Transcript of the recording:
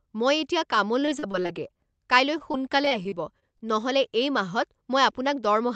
মই এতিয়া কামলৈ যাব লাগে! কাইলৈ সোনকালে আহিব নহ'লে এই মাহত মই আপোনাক দৰমহা